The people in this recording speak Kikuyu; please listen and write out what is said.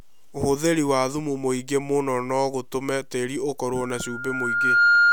ũhũthĩri wa thumu mũingĩ mũno no gũtũme tĩĩri ũkorũo na cumbĩ mũingĩ.